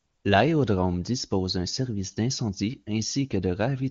L'aérodrome dispose d'un service d'incendie ainsi que de ravitaillement